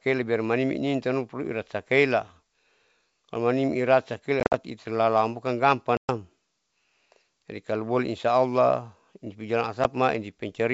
biar manimi inintau puruita sakaela. aumanimi iratakela iratai lalambukan gampangnam, jadi kalo bole insah allah inipi jalan asapa mainipi pencarian